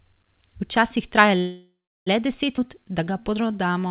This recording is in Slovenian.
Včasih traja le deset minut, da ga prodamo.